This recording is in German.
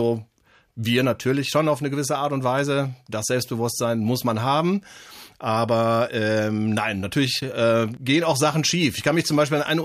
Also wir natürlich schon auf eine gewisse Art und Weise. Das Selbstbewusstsein muss man haben. Aber ähm, nein, natürlich äh, gehen auch Sachen schief. Ich kann mich zum Beispiel an einen